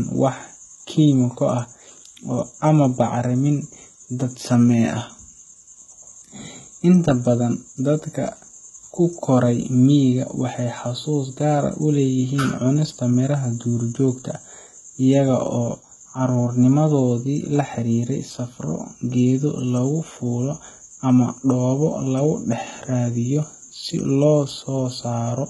wax kiimiko ah ama bacrimin dad samee ah. Inta badan dadka ku koray miyiga waxay xasuus gaar ah u leeyihiin cunista miraha duurjoogta ah, iyaga oo carruurnimadoodii la xiriiriya safarro geedo lagu fuulo ama dhoobo lagu dhex raadiyo si loosoo saaro